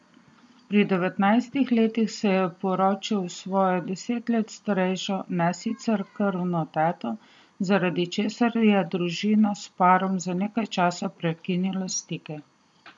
Pri devetnajstih letih se je poročil s svojo deset let starejšo, ne sicer krvno teto, zaradi česar je družina s parom za nekaj časa prekinila stike.